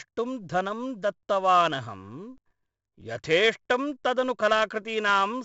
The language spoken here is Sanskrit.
द्रष्टुं धनं दत्तवानहम् , यथेष्टं तदनु कलाकृतीनां